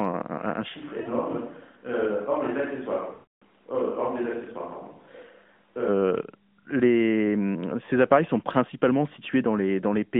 un, chiffre énorme, euh, hors les accessoires. Euh, hors des accessoires, ces appareils sont principalement situés dans les, pays